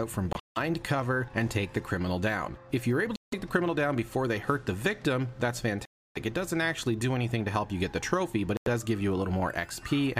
out from behind cover and take the criminal down. If you're able to take the criminal down before they hurt the victim, that's fantastic. It doesn't actually do anything to help you get the trophy, but does give you a little more XP,